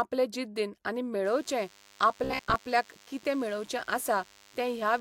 आपलें जिद्दीन आनी मेळोवचें आपलें आपल्याक कितें मेळोवचें आसा तें ह्या